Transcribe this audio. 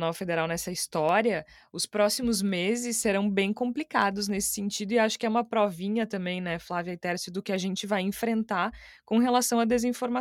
Federal nessa história, os próximos meses serão bem complicados nesse sentido, e acho que é uma provinha também, né, Flávia e Tércio, do que a gente vai enfrentar com relação à desinformação